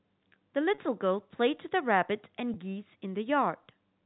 the little girl played to the rabbit and geese in the yard